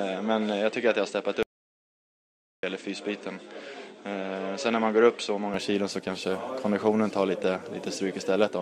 Eh, men jag tycker att jag har steppat gäller fysbiten. Eh, sen när man går upp så många kilo så kanske konditionen tar lite, lite stryk istället då,